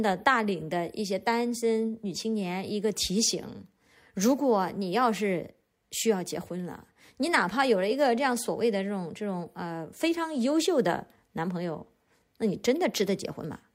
的、大龄的一些单身女青年一个提醒：如果你要是需要结婚了，你哪怕有了一个这样所谓的这种这种呃非常优秀的男朋友，那你真的值得结婚吗？